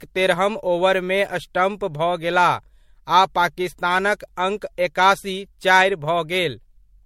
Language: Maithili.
तेरहम ओवरमे स्टम्प भऽ गेलाह आ पाकिस्तानक अङ्क एकासी, चारि भऽ गेल।